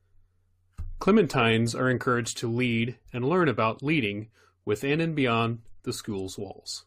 Clementines are encouraged to lead-and learn about leading-within and beyond the School's walls.